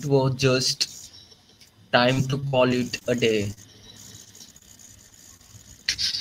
was just... time to call it a day.